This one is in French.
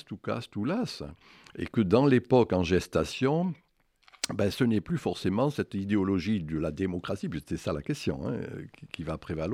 tout casse, tout lasse. Et que dans l'époque en gestation, ben, ce n'est plus forcément cette idéologie de la démocratie, c'est ça la question, hein, qui, va prévaloir,